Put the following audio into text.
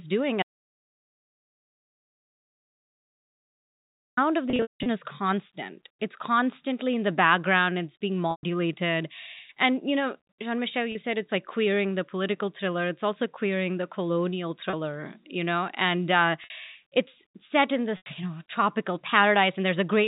doing sound of the ocean is constant. It's constantly in the background, it's being modulated. And you know, Jean Michel, you said it's like queering the political thriller. It's also queering the colonial thriller, you know? And uh, it's set in this you know tropical paradise and there's a great